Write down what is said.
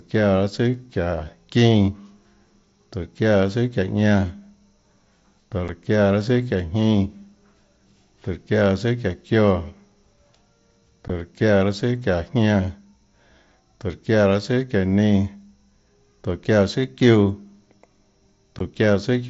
çiáã tsùà çiáâ çínã, tóhå çiáã tsùà çiáâ ñánã, tóhå çiáã tsùà çiáâjñínã, tóhå çiáã tsùà çiáâ çióâ, tóhå çiáã tsùà çiáâjñánâ, tóhå çiáã tsùà çiáâñínâ, tóhå çiáã tsùàçiúã, tóhå çiáã